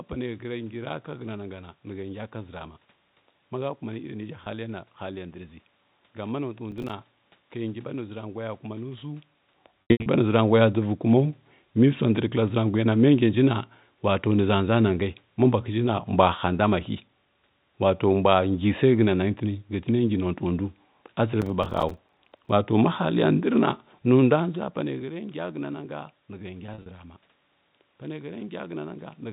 Mapane hara nsira kahənananga na nihə ngi ka ʒurama mahə kumani ireniʒhə halina haliya ndrʒi gam ma notunduna ka ngi ɓa ni ʒuransuya kumanusui ka ngi ɓa noʒuransuya ghivukumau mesua ndrkla ʒurasaina ma nganjina wato niʒanja nasai maubuatiʒhə na mbua handamahə ulato mbua ngi sai hənandini ghətin ngi notuindu a tsiviɓa həu watomahuliya ndrna nundua nʒa pane həranga hənananga nihə nga ʒurama pane hə ra nsa tiənananga nihə